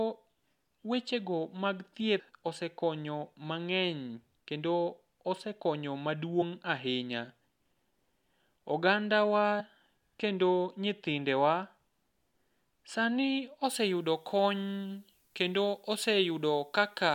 wechego mag thieth osekonyo mang'eny, kendo osekonyo maduong' ahinya. Ogandawa kendo nyithindewa, sani oseyudo kony kendo oseyudo kaka